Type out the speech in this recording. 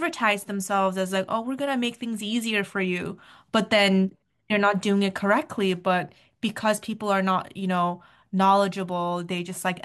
advertise themselves as like, oh, we're gonna make things easier for you. But then they're not doing it correctly. But because people are not, you know, knowledgeable, they just like